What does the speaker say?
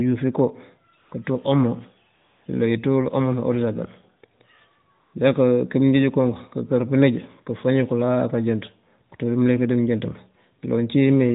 këyuf iko, këtu uwoomo mdika tuyul uwoomo na uwoorësabel aja ki mëjej kuŋ këkër pëníj këfañ kulaa aka jënţ këţu di mlik majënţ muŋ iloŋ aci